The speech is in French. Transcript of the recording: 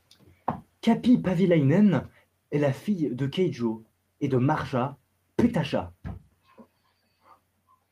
Käpy Paavilainen est la fille de Keijo et de Marja Petäjä.